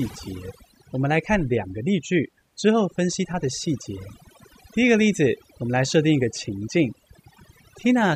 节。我们来看两个例句之后分析它的细节。第一个例子，我们来设定一个情境：Tina